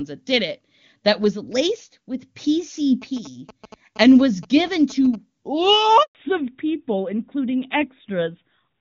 that did it. That was laced with PCP and was given to lots of people, including extras,